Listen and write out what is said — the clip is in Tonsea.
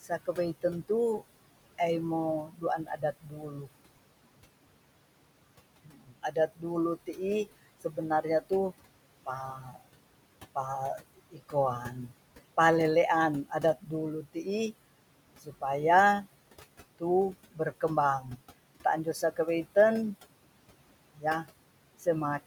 Sakoboitentu aimo duan adat dulu adat dulu tii sebenarnya tuh pa paikowan palelean adat dulu tii supaya tu berkmebang taande saka weiten yah semangke